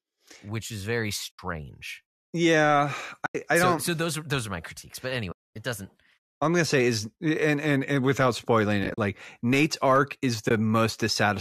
which is very strange. Yeah. I, I don't. So, those, those are my critiques. But, anyways, it doesn't. I'm gonna say is and, and and without spoiling it, like Nate's arc is the most dissatisfying.